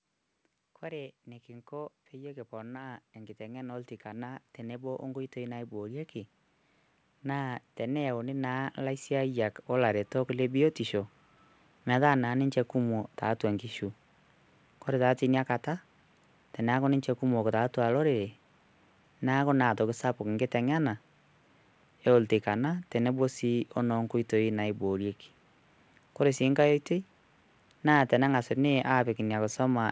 ore enikinko pekiponaa enkiteng'ena oltikana tenebo onkoitoi naiborieki naa eneyauni naa laisiayiak olaretok le biotisho metaa nan ninje kumok tiatua nkishu ore taa tiniakata teneku ninje kumok tiatua lorere neeku naa aitoki sapuk nkiteng'ena oltikana tenebo sii ono nkoitoi naiborieki ore sii ngae oitoi naa tenengásuni apiik inakisuma